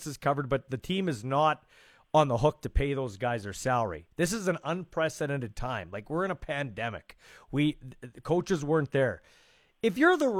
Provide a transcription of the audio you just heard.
covered, but the team is not on the hook to pay those guys their salary. This is an unprecedented time. Like we're in a pandemic. We coaches weren't there. If you're the